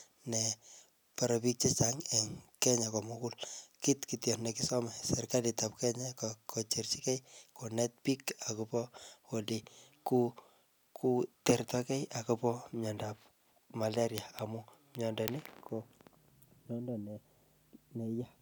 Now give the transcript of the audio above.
nebore biik chechang eng Kenya ko mugul. Kit kityo ne kisome serikalitab Kenya, ko kocherchikey konet biik akobo ole ku kotertakey akobo myondop malaria amu myondo nii, ko myondo neyaa